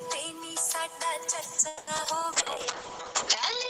पे नी चर्चा हो गया